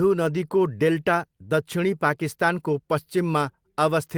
नदीको डेल्टा दक्षिणी पाकिस्तानको पश्चिममा अवस्थित